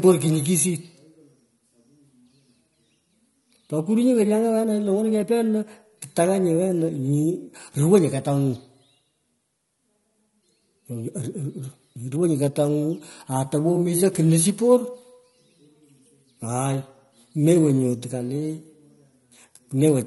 per kunukisit. Atu kurunyi weri angea lo iruwunyi wena nyono kepeo lo itaghanyi weno lo iruwenyi katangu ruwonyi kitangu, atopo omisho kinyusyi por acar, mewo nyu, tikia lee, mewo.